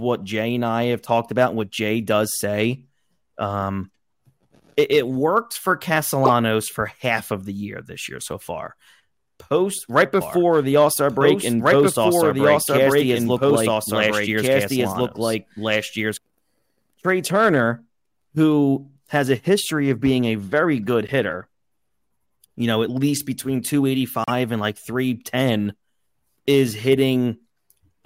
what Jay and I have talked about and what Jay does say. Um, it, it worked for Castellanos for half of the year this year so far. Post right before the All Star break and post All Star break, Casty has looked like last year's Castellanos. Trea Turner, who has a history of being a very good hitter, you know, at least between 285 and like 310 is hitting